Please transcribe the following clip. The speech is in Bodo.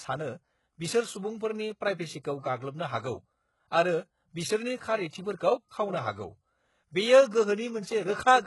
सानो बिसोर सुबुंफोरनि प्राइभेसिखौ गाग्लोबनो हागौ आरो बिसोरनि खारिथिफोरखौ खावनो हागौ। बेयो गोहोनि मोनसे रोखा